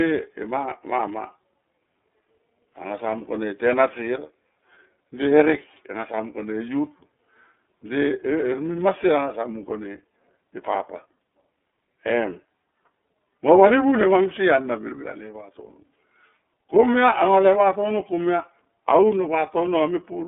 e mama anga sa mung kone e tena sier nde herek anga samung kone e yut nde mima sier sa mung kone e papa em mo valivu ne mam sie ena birbir le vatono. Komia anga le vatono komia aun lo vatono anga mepur